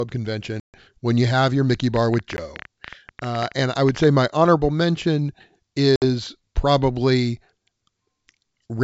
convention when you have your Mickey bar with Joe. Uh, and I would say my honorable mention is probably